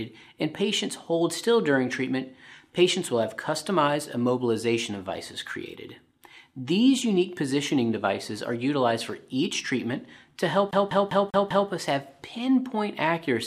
and patients hold still during treatment, patients will have customized immobilization devices created. These unique positioning devices are utilized for each treatment to help us have pinpoint accuracy